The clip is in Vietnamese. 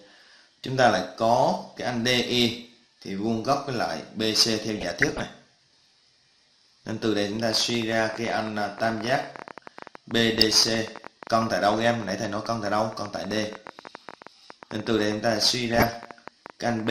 chúng ta lại có cái anh DE thì vuông góc với lại BC theo giả thiết này nên từ đây chúng ta suy ra cái anh à, tam giác BDC cân tại đâu em nãy thầy nói cân tại đâu cân tại D nên từ đây chúng ta suy ra cái anh